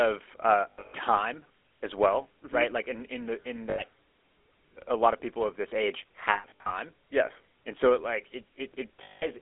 of uh, of time as well, mm-hmm. right? Like in in the in that a lot of people of this age have time. Yes. And so it like it, it it ties